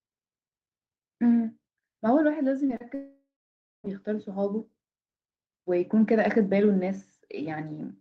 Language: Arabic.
امم ما هو الواحد لازم يركز بيختار صحابه ويكون كده اخد باله الناس يعني